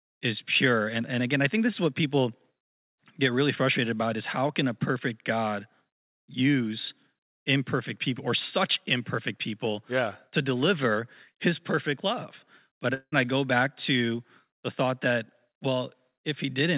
is pure. And, and again, I think this is what people get really frustrated about is how can a perfect God use imperfect people or such imperfect people yeah. to deliver his perfect love. But I go back to the thought that, well, if he didn't,